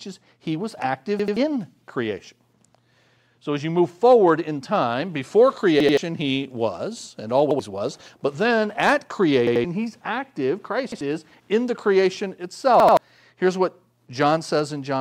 he was active in creation. So as you move forward in time, before creation, he was and always was. But then at creation, he's active, Christ is, in the creation itself. Here's what John says in John